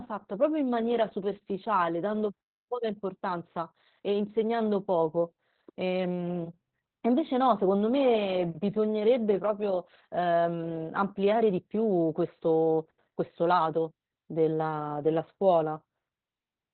fatto proprio in maniera superficiale, dando poca importanza e insegnando poco. Ehm, E Invece no, secondo me bisognerebbe proprio ehm, ampliare di più questo questo lato della, della scuola,